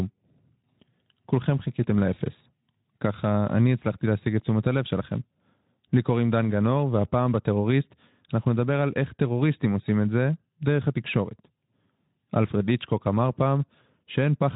כולכם חיכיתם לאפס. ככה אני הצלחתי להשיג את תשומת הלב שלכם. לי קוראים דן גנור, והפעם בטרוריסט אנחנו נדבר על איך טרוריסטים עושים את זה דרך התקשורת. אלפרד איצ'קוק אמר פעם שאין פחד